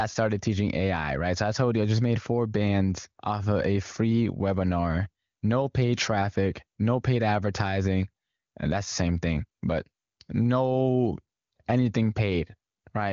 started teaching AI, right? So I told you I just made four bands off of a free webinar. No paid traffic, no paid advertising, and that's the same thing, but no anything paid, right?